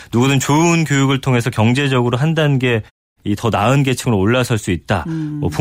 누구든 좋은 교육을 통해서 경제적으로 한 단계 이더 나은 계층으로 올라설 수 있다. 음. 뭐